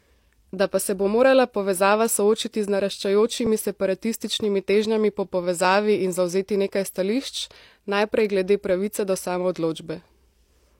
Da pa se bo morala povezava soočiti z naraščajočimi separatističnimi težnjami po povezavi in zavzeti nekaj stališč: "Najprej glede pravice do samoodločbe.